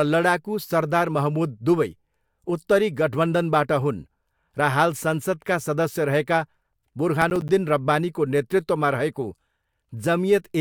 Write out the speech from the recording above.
लडाकु सरदार महमूद दुवै 'उत्तरी गठबन्धन'बाट हुन् र हाल संसदका सदस्य रहेका बुर्हानुद्दिन रब्बानीको नेतृत्वमा रहेको जमियत